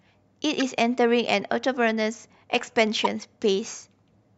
it is entering an autonomous expansions phase